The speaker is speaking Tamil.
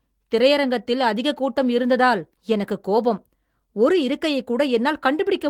திரையரங்கத்தில் அதிக கூட்டம் இருந்ததால் எனக்குக் கோபம். ஒரு இருக்கையைக்கூட என்னால் கண்டு பிடிக்க